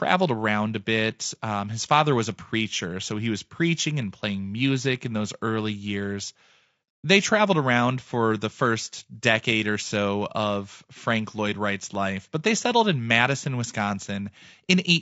traveled around a bit. Um, his father was a preacher, so he was preaching and playing music in those early years they traveled around for the first decade or so of Frank Lloyd Wright's life, but they settled in Madison, Wisconsin in